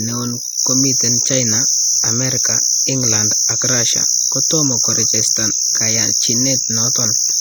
neon komiten China, Amerika, England, ak Russia ko tomo korechestan kayanchinet noton